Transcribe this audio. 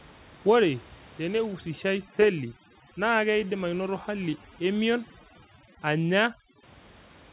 Ore teneusishai seli, naa keidim anoto hali emion, anyaa,